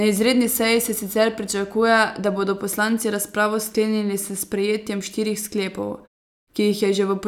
Na izredni seji se sicer pričakuje, da bodo poslanci razpravo sklenili s sprejetjem štirih sklepov, ki jih je že v